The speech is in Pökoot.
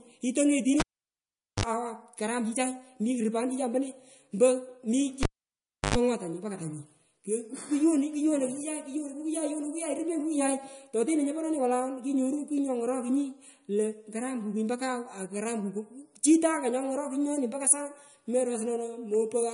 itongenyi tini oohkaram chichai mi kurupanu chichai ompone mpo michi mongot tanyi (kurai tuyonoi kuyai kuyonoi kukuyai yonwi kukuyai irupenyi kukuyai toteno nyoponenenyi wolai kinyoruni kung ngyongorokunyi lo karam kukui ompo kau akukaram kukui chitanga nyongorokunyi mpaka sany meroslo no mopaghanye